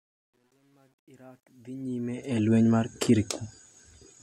Jolweny mag Iraq dhi nyime e lweny mar Kirkuk